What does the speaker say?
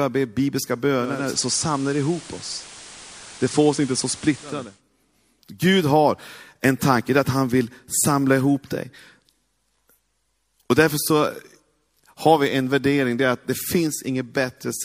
börjar be bibliska böner så samlar det ihop oss. Det får oss inte så splittrade. Gud har en tanke, att han vill samla ihop dig. Och därför så har vi en värdering, det är att det finns inget bättre